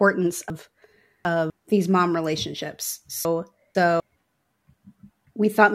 importance of these mom relationships. So we thought